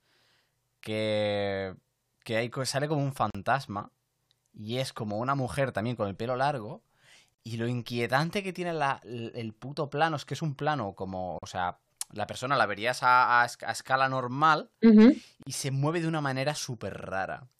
Que, que hay, sale como un fantasma y es como una mujer también con el pelo largo. Y lo inquietante que tiene el puto plano es que es un plano como, o sea, la persona la verías a, escala normal y se mueve de una manera súper rara.